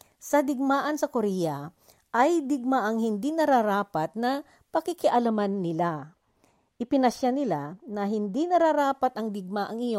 sa digmaan sa Korea ay digmaang hindi nararapat na pakikialaman nila. Ipinasya nila na hindi nararapat ang digmaang